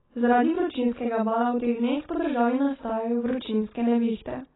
Zaradi vročinskega vala v teh dneh po državi nastajajo vročinske nevihte.